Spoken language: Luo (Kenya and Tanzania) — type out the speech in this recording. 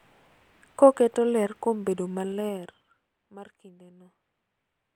Koketo ler kuom bedo maler mar kindeno.